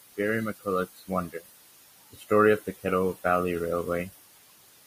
Barrie "McCulloch's Wonder: The Story of the Kettle Valley Railway"